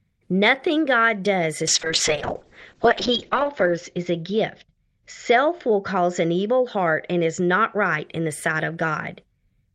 Nothing God does is for sale. What he offers is a gift. Self will cause an evil heart and is not right in the sight of God.